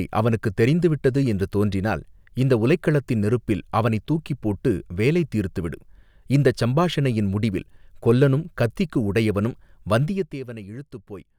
அவனுக்குத் தெரிந்து விட்டது என்று தோன்றினால் இந்த உலைக் களத்தின் நெருப்பில் அவனைத் தூக்கிப் போட்டு வேலை தீர்த்துவிடு இந்தச் சம்பாஷணையின் முடிவில் கொல்லனும் கத்திக்கு உடையவனும் வந்தியத்தேவனை இழுத்துப் போய்